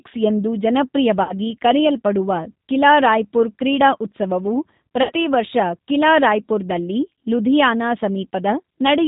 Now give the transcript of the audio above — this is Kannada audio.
ಎಂದು ಜನಪ್ರಿಯವಾಗಿ ಕರೆಯಲ್ಪಡುವ ಕಿಲಾ ರಾಯ್‌ಪುರ್ ಕ್ರೀಡಾ ಉತ್ಸವವು ಪ್ರತಿವರ್ಷ ಕಿಲಾ ರಾಯ್‌ಪುರದಲ್ಲಿ (ಲೂಧಿಯಾನ ಸಮೀಪದ)